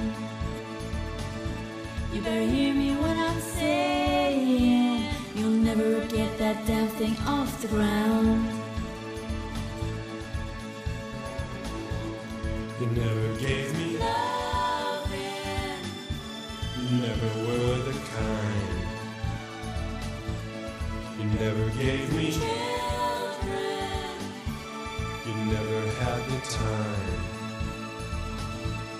You better hear me when I'm saying. You'll never get that damn thing off the ground. You never gave me loving. You never were the kind. You never gave me children. You never had the time.